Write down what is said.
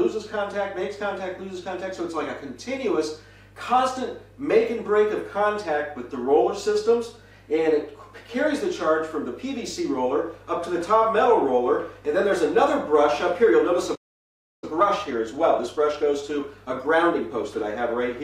loses contact, makes contact, loses contact. So it's like a continuous, constant make and break of contact with the roller systems. And it carries the charge from the PVC roller up to the top metal roller, and then there's another brush up here. You'll notice a brush here as well. This brush goes to a grounding post that I have right